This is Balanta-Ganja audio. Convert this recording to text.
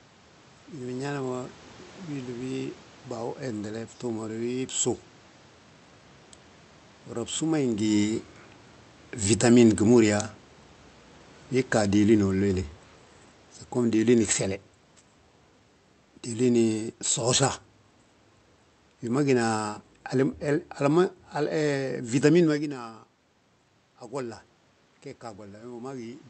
wini binyaana bo uwil wii ftuug ma dύ wii bsu. Hύra bsu ma yi ngi fitamin wi ma hύri yaa wii ggaade dilin wola wéle segom diilini gsele, diliin soosa. Wi ma gína fitamin ma gína a golla gee gga a golla wima gi